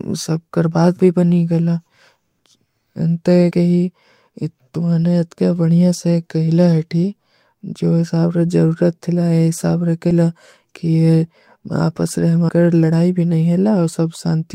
ସବ କରବାତ ଭୀ ବନୀ ଗଲା। ଜଂତୋ କୀ ତୁମ୍ହାନେ ଅଚ୍ଛା ବଢିଯା ସେ କହିଲା ହୈ ଥୀ ଜୋ ଇସାବର ଜରୂରତ ଥିଲା ଯହ ଇସାବର କହିଲା କୀ ଆପସ ରହ ମାଂକର ଲଡାଈ ଭୀ ନହୀଂ ହୈଲା ଔର ସବ ସାନ୍ତୀ